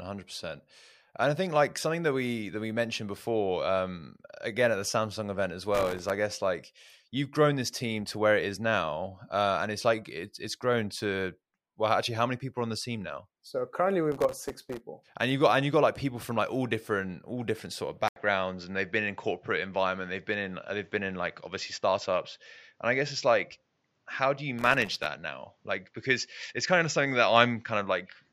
hundred percent. And I think like something that we that we mentioned before, um, again at the Samsung event as well, is I guess like you've grown this team to where it is now, uh, and it's like it's it's grown to well, actually, how many people are on the team now? So currently, we've got six people. And you got and you got like people from like all different all different sort of backgrounds, and they've been in corporate environment, they've been in they've been in like obviously startups, and I guess it's like, how do you manage that now? Like because it's kind of something that I'm kind of like